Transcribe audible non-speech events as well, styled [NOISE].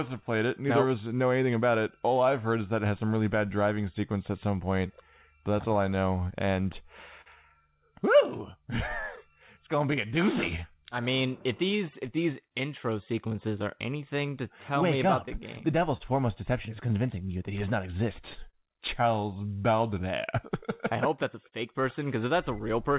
us have played it. Neither nope. of us know anything about it. All I've heard is that it has some really bad driving sequence at some point, but that's all I know. And woo, [LAUGHS] it's gonna be a doozy. I mean, if these if these intro sequences are anything to tell Wake me about up. the game, the devil's foremost deception is convincing you that he does not exist. Charles Baudelaire. I hope that's a fake person, because if that's a real person,